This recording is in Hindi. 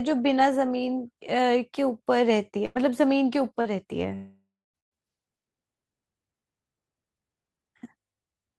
जो बिना जमीन अ, के ऊपर रहती है मतलब जमीन के ऊपर रहती है